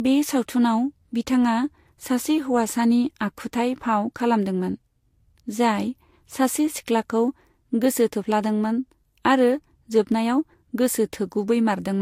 बे सावथुनाव बिथाङा सासे हौवासानि आखुथाइ फाव खालामदोंमोन, जाय सासे सिख्लाखौ गोसो थोफ्लादोंमोन, आरो जोबनायाव गोसो थोगुबैमारदोंमोन।